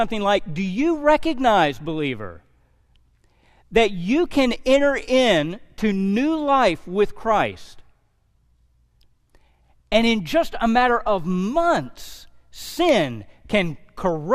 something like, Do you recognize, believer, that you can enter in to new life with Christ? And in just a matter of months, sin can corrupt